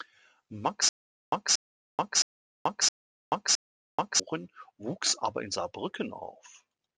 Max geboren, wuchs aber in Saarbrücken auf.